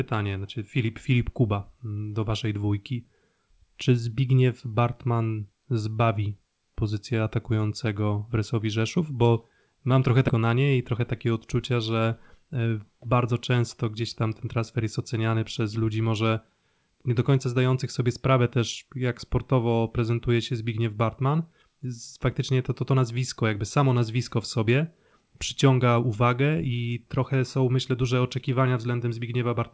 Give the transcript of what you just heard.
pytanie. Znaczy, Filip, Filip Kuba mm, do waszej dwójki. Czy Zbigniew Bartman zbawi pozycję atakującego w Resowi Rzeszów? Bo mam trochę przekonanie i trochę takie odczucia, że e, bardzo często gdzieś tam ten transfer jest oceniany przez ludzi może nie do końca zdających sobie sprawę też, jak sportowo prezentuje się Zbigniew Bartman. Faktycznie to, to, to nazwisko, jakby samo nazwisko w sobie – przyciąga uwagę i trochę są, myślę, duże oczekiwania względem Zbigniewa